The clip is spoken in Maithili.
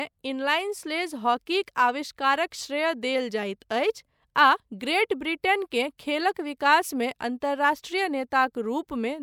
इनलाइन स्लेज हॉकीक आविष्कारक श्रेय देल जाइत अछि आ ग्रेट ब्रिटेनकेँ खेलक विकासमे अन्तर्राष्ट्रीय नेताक रूपमे